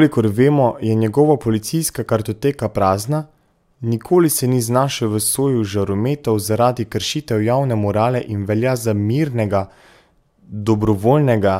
Kolikor vemo, je njegova policijska kartoteka prazna, nikoli se ni znašel v soju žarometov zaradi kršitev javne morale in velja za mirnega, dobrovoljnega,